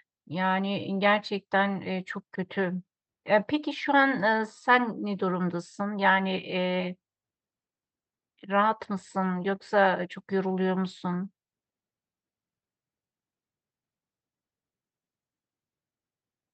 yani gerçekten e, çok kötü. E, peki şu an e, sen ne durumdasın yani e, rahat mısın yoksa çok yoruluyor musun?